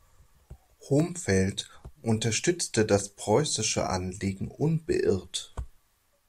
Homfeld unterstützte das preußische Anliegen unbeirrt.